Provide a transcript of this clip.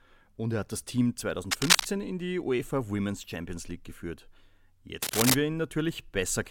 Und er hat das Team 2015 in die UEFA Women's Champions League geführt. Jetzt wollen wir ihn natürlich besser